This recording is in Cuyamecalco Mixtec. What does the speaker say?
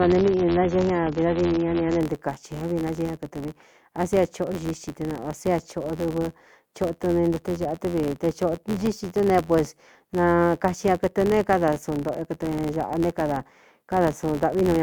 ma ne míꞌinañēɨ ña vidadîni ña ni a ne ntɨɨkachī a vi nañéé ña kɨtɨ vi asia choꞌo ñíti tɨ neasa chōꞌo dɨvɨ choꞌo tɨ ni ntute ñaꞌa tɨ́ vi te ꞌcíti tɨ ne pues nakaxi ña kɨtɨ ne káda suun ntoꞌo é kɨtɨ ñāꞌa né kada káda suu ndaꞌví nuu ña